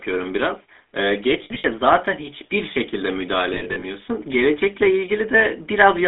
bakıyorum biraz. Ee, geçmişe zaten hiçbir şekilde müdahale edemiyorsun. Gelecekle ilgili de biraz